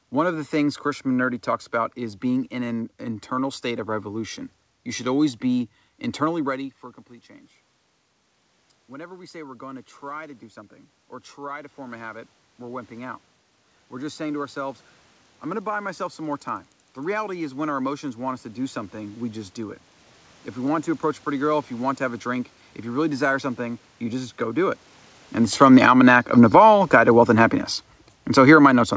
One of the things Krishnamurti talks about is being in an internal state of revolution. You should always be internally ready for a complete change. Whenever we say we're going to try to do something or try to form a habit, we're wimping out. We're just saying to ourselves, I'm going to buy myself some more time. The reality is, when our emotions want us to do something, we just do it. If we want to approach a pretty girl, if you want to have a drink, if you really desire something, you just go do it. And it's from the Almanac of Naval, Guide to Wealth and Happiness. And so here are my notes on this.